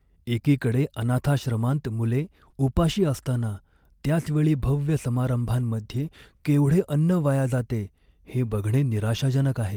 एकीकडे अनाथाश्रमांत मुले उपाशी असताना त्याच वेळी भव्य समारंभांमध्ये केवढे अन्न वाया जाते हे बघणे निराशाजनक आहे.